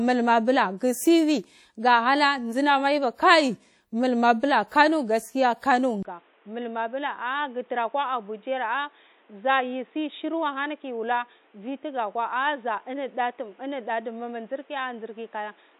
mulmul abula magu sivi ga hala ndunam aivi kai gaskiya kano nga mulmul abila ah gutara kwa abuja a yor ah za yi si shru ahani ki wula vwi tuga kwa ah zah ini da tum inidatum mimi nzur ki nzur ki kalar